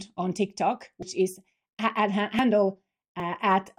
on TikTok, which is at handle uh, at